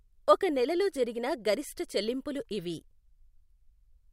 ఒక నెలలో జరిగిన గరిష్ఠచెల్లింపులు ఇవి.